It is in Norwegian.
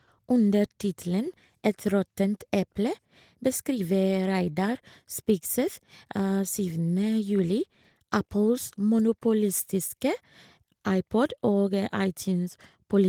Under tittelen «Et råttent eple» beskriver Reidar Spigseth 7. juli Apples monopolistiske iPod- og iTunes-politikk.